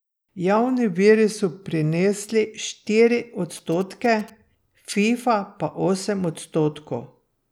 Javni viri so prinesli štiri odstotke, Fifa pa osem odstotkov.